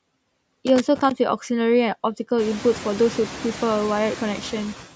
IT also comes with auxiliary and optical inputs for those who prefer A wired connection